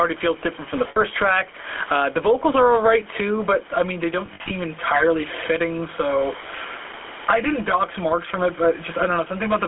already feels different from the first track. Uh, the vocals are all right too, but I mean, they don't seem entirely fitting. So I didn't dox marks from it, but just, I don't know, something about the